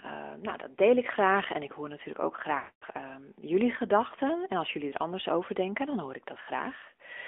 eh, nou, dat deel ik graag. En ik hoor natuurlijk ook graag ehm, jullie gedachten. En als jullie er anders over denken, dan hoor ik dat graag.